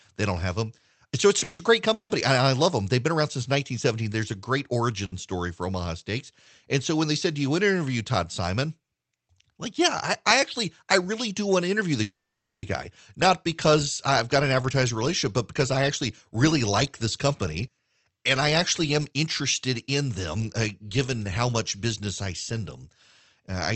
they don't have them. So it's great company. I, I love them. They've been around since 1917. There's a great origin story for Omaha Steaks. And so when they said, Do you want to interview Todd Simon? like yeah I, I, actually i really do want to interview the guy not because i've got an advertiser relationship but because i actually really like this company and i actually am interested in them uh, given how much business i send them uh, I,